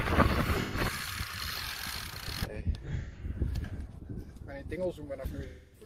also for